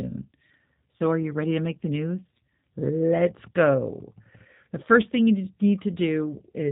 soon. So, are you ready to make the news? Let's go. The first thing you need to do